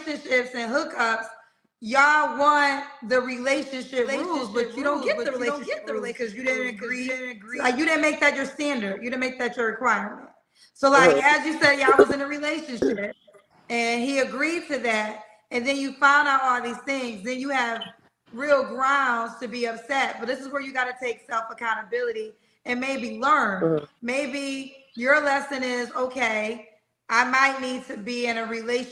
situationships and hookups, y'all want the relationship rules, but you don't get the relationship rules because you didn't agree. To, like you didn't make that your standard. You didn't make that your requirement. So like right. as you said, y'all was in a relationship, and he agreed to that, and then you found out all these things. Then you have real grounds to be upset. But this is where you got to take self accountability and maybe learn. Uh-huh. Maybe your lesson is okay. I might need to be in a relationship